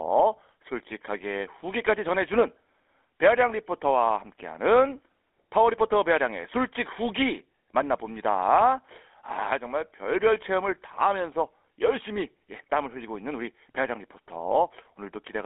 해서 솔직하게 후기까지 전해주는 배아량 리포터와 함께하는 파워리포터 배아량의 솔직 후기 만나봅니다. 아, 정말 별별 체험을 다 하면서 열심히 예, 땀을 흘리고 있는 우리 배아량 리포터 오늘도 기대가